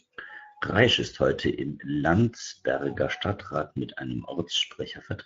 Reisch ist heute im Landsberger Stadtrat mit einem Ortssprecher